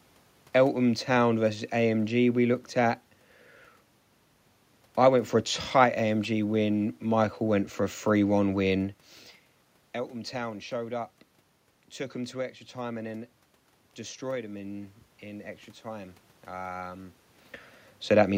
Eltham Town versus AMG we looked at. I went for a tight AMG win. Michael went for a 3 1 win. Eltham Town showed up, took them to extra time, and then destroyed them in, in extra time. Um, so that means